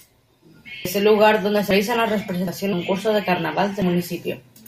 Es el lugar donde se realizan las representaciones concurso de carnaval del municipio.